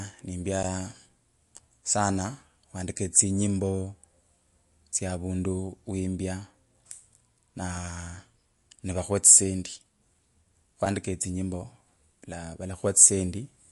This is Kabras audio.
nimbya na aa ni valakhuwa tsisendi khuandika tsinyimbo va- va valakhuwa tsisendi